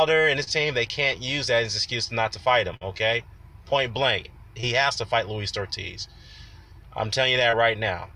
and his team, they can't use that as an excuse not to fight him, okay? Point blank he has to fight Luis Ortiz. I'm telling you that right now.